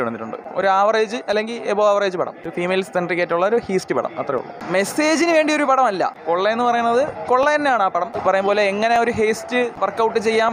വന്നിട്ടുണ്ട് ഒരു ആവറേജ് അല്ലെങ്കിൽ എബോ ആവറേജ് പടം ഒരു ഫീമെയിൽ സെൻട്രിക്കേറ്റുള്ള ഒരു ഹീസ്റ്റ് പടം അത്രേ ഉള്ളൂ മെസ്സേജിന് വേണ്ടി ഒരു പടമല്ല കൊള്ള എന്ന് പറയുന്നത് കൊള്ള തന്നെയാണ് ആ പടം പറയും പോലെ എങ്ങനെ ഒരു ഹേസ്റ്റ് വർക്കൗട്ട് ചെയ്യാം